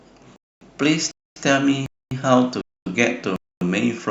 Please Tell Me How to get to Mayflower